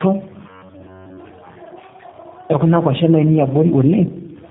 ekuna kuashen ainei abori oleng